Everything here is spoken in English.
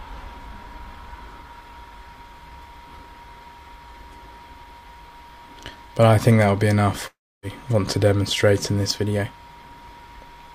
But I think that'll be enough I want to demonstrate in this video.